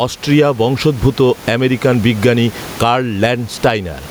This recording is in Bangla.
অস্ট্রিয়া বংশোদ্ভূত আমেরিকান বিজ্ঞানি কার্ল ল্যান্ডষ্টাইনার